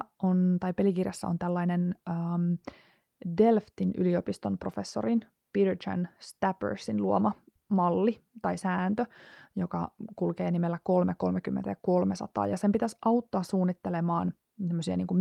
on, tai pelikirjassa on tällainen ähm, Delftin yliopiston professorin Peter Chan Stappersin luoma malli tai sääntö, joka kulkee nimellä 330 ja 300, ja sen pitäisi auttaa suunnittelemaan niin